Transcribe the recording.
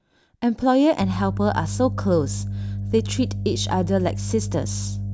employer and helper are so close they treat each other like sisters